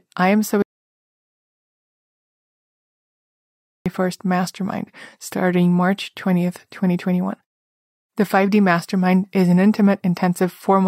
I am so first mastermind starting March 20th, 2021. The 5D Mastermind is an intimate, intensive four